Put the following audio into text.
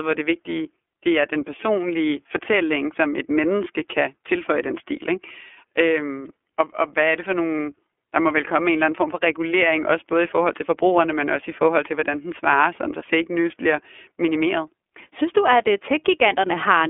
hvor det vigtige, det er den personlige fortælling, som et menneske kan tilføje den stil. Ikke? Øh, og, og hvad er det for nogle der må vel komme en eller anden form for regulering, også både i forhold til forbrugerne, men også i forhold til, hvordan den svarer, sådan så fake news bliver minimeret. Synes du, at øh, tech-giganterne har